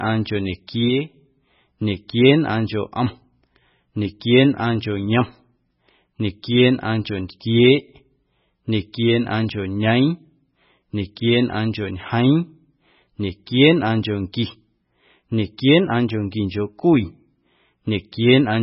ñequiee, ñequieenꞌaaⁿncho ꞌom, ñequieenꞌaaⁿncho yom, ñequieenꞌaaⁿncho ntquieeꞌ, ñequieenꞌaaⁿncho ñeeⁿ, ñequieenꞌaaⁿncho ñjeeⁿ, ñequieenꞌaaⁿnchonqui, ñequieenꞌaaⁿnchonquincho cwii, ñequieenꞌaaⁿnchonquincho